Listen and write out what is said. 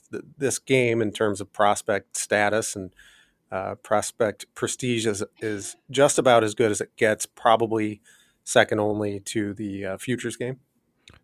th- this game in terms of prospect status and uh, prospect prestige is, is just about as good as it gets, probably second only to the uh, futures game.